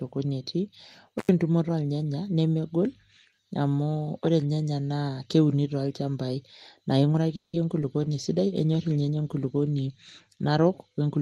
osokoni etii . entumoto oolnyanya nemegol amuu ore ilnyanya naa keuni toolchambai naing'uraki enkulukuoni sidai. Enyorr ilnyanya enkulukuoni narok